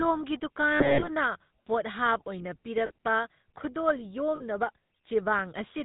ꯀꯣꯂꯣꯝꯒꯤ ꯗꯨꯀꯥꯟ ꯑꯗꯨꯅ ꯄꯣꯠꯍꯥꯞ ꯑꯣꯏꯅ ꯄꯤꯔꯛꯄ ꯈꯨꯗꯣꯜ ꯌꯣꯝꯅꯕ ꯆꯦꯕꯥꯡ ꯑꯁꯤꯗ